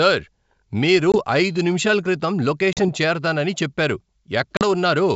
Sir, మీరు ఐదు నిముషాల క్రితం లొకేషన్ చేరతానని చెప్పారు. ఎక్కడ ఉన్నారు?